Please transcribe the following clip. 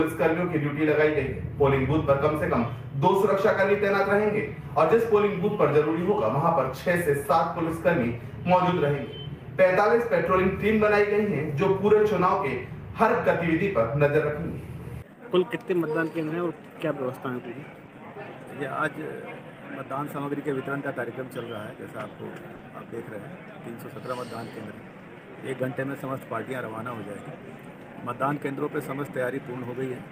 police कर्मियों की duty लगाई गई है पोलिंग बूथ पर कम से कम दो सुरक्षा कर्मी तैनात रहेंगे और जिस पोलिंग बूथ पर जरूरी होगा वहां पर छह से सात पुलिस कर्मी मौजूद रहेंगे पैतालीस पेट्रोलिंग टीम बनाई गई है जो पूरे चुनाव के हर गतिविधि पर नजर रखेंगे कुल कितने मतदान केंद्र हैं और क्या व्यवस्था है आज मतदान सामग्री के वितरण का कार्यक्रम चल रहा है जैसा आपको आप देख रहे हैं 317 मतदान केंद्र एक घंटे में समस्त पार्टियां रवाना हो जाएगी मतदान केंद्रों पर समस्त तैयारी पूर्ण हो गई है